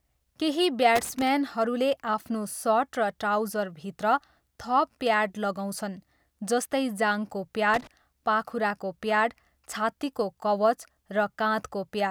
केही ब्याट्सम्यानहरूले आफ्नो सर्ट र ट्राउजरभित्र थप प्याड लगाउँछन् जस्तै जाँघको प्याड, पाखुराको प्याड, छात्तीको कवच र काँधको प्याड।